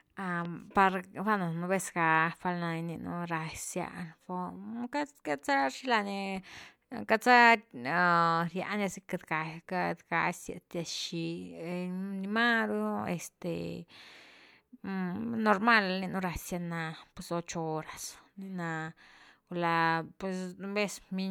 Par val’na, bueno, nú vez ga, val’na rninu razia, casi queity za xilani queity za riandia asi queity gas dia xí, ni maru este normal rninu rasia na pues ocho horas, ni na gula nú vez minimo